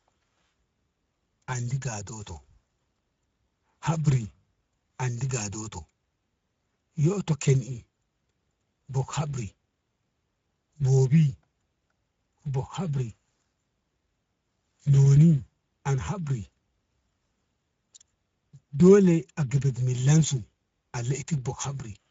andi gado to habri andi gado to yoto kenɗi had habri boh had habri noni an habri dole a gaban millan su a leiti bo habri